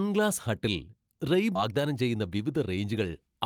sunglass ഹട്ടിൽ Ray Ban വാഗ്ദാനം ചെയ്യുന്ന വിവിധ റേഞ്ചുകൾ